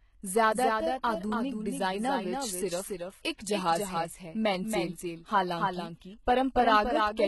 ਜ਼ਿਆਦਾਤਰ ਆਧੁਨਿਕ ਡਿਜ਼ਾਈਨਾਂ ਵਿੱਚ ਸਿਰਫ਼ ਇੱਕ ਜਹਾਜ਼ ਹੈ, ਮੇਨਸੈਲ, ਹਾਲਾਂਕਿ, ਪਰੰਪਰਾਗਤ